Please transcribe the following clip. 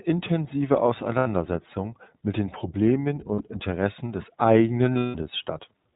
intensive Auseinandersetzung mit den Problemen und Interessen des „eigenen“ Landes statt.